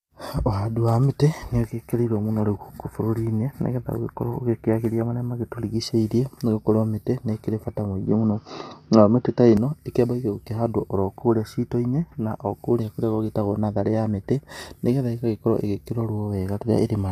Ũhandi wa mĩtĩ nĩ ũgĩkĩrĩirwo mũno rĩu gũkũ bũrũri-inĩ, nĩgetha ũgĩkorwo ũgĩkorwo ũgĩkĩagĩria marĩa matũrigicĩirie. Nĩ gũkorwo mĩtĩ nĩ ĩkĩrĩ bata mũngĩ mũno, nayo mĩtĩ ta ĩno ĩkĩambagia gũkĩhandwo kũrĩa cito-inĩ na okũrĩa kũrĩa gũgĩtagwo natharĩ ya mĩtĩ. Nĩgetha ĩgagĩkorwo ĩgĩkĩrorwo wega rĩrĩa ĩ